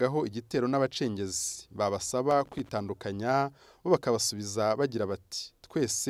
igitero n'abacengezi babasaba kwitandukanya bo bakabasubiza bagira bati twese